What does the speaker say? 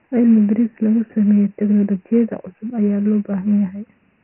Cilmi baaris lagu sameeyo tignoolajiyada cusub ayaa loo baahan yahay.